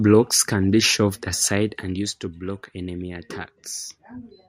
blocks can be shoved aside and used to block enemy attacks.